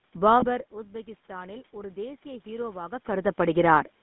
பாபர் உஸ்பெகிஸ்தானில் ஒரு தேசிய ஹீரோவாக கருதப்படுகிறார்.